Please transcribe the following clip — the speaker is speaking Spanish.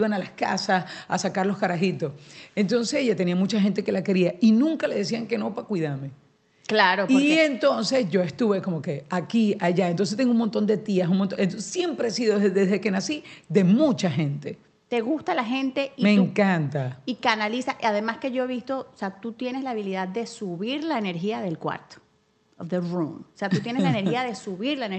iban a las casas a sacar los carajitos. Entonces ella tenía mucha gente que la quería y nunca le decían que no para cuidarme. Claro. Y entonces yo estuve como que aquí, allá. Entonces tengo un montón de tías, un montón. siempre he sido desde que nací de mucha gente te gusta la gente y me encanta y canaliza además que yo he visto o sea tú tienes la habilidad de subir la energía del cuarto of the room o sea tú tienes la energía de subir la